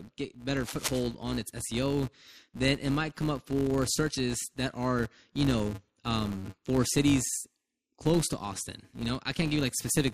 get better foothold on its SEO, then it might come up for searches that are, you know, um, for cities close to Austin. You know, I can't give you like specifics